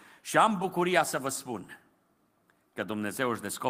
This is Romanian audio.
și am bucuria să vă spun că Dumnezeu își descoperă